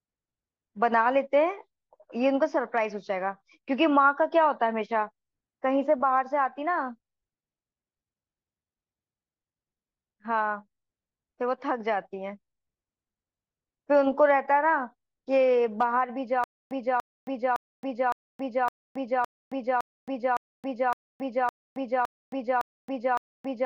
बना लेते हैं ये उनका सरप्राइज हो जाएगा क्योंकि माँ का क्या होता है हमेशा कहीं से बाहर से आती ना हाँ फिर वो थक जाती हैं फिर उनको रहता है ना कि बाहर भी जाओ